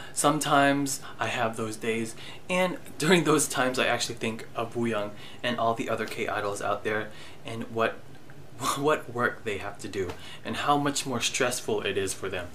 Sometimes I have those days, and during those times I actually think of Wooyoung and all the other K-idols out there and what what work they have to do and how much more stressful it is for them.